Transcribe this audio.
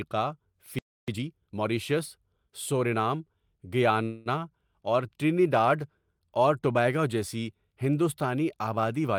افریقہ، Fiji, Mauritius, Suriname, Guyana اور Trinidad اور Tobago جیسی ہندوستانی آبادی